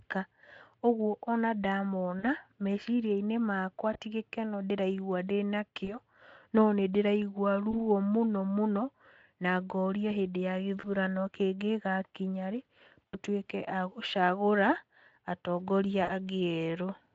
, ũguo ona ndamona meciria-inĩ makwa tĩ gĩkeno ndĩraigwa ndĩnakĩo, no nĩ ndĩraigua ruo mũno mũno na ngoria hĩndĩ ya gĩthurano kĩngĩ gĩgakinya rĩ tũtuĩke a gũcagũra atongoria angĩ erũ.